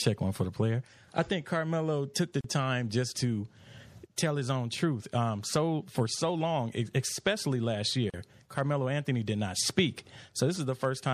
check one for the player. I think Carmelo took the time just to – tell his own truth. Um, so for so long, especially last year, Carmelo Anthony did not speak. So this is the first time